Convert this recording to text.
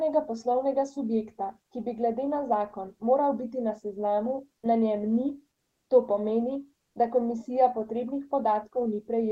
poslovnega subjekta, ki bi glede na zakon moral biti na seznamu, na njem ni, to pomeni, da komisija potrebnih podatkov ni